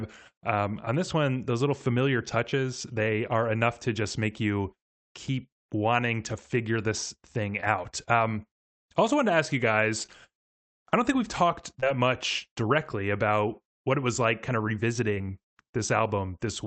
Um, on this one, those little familiar touches, they are enough to just make you keep wanting to figure this thing out. Um, I also wanted to ask you guys I don't think we've talked that much directly about what it was like kind of revisiting this album this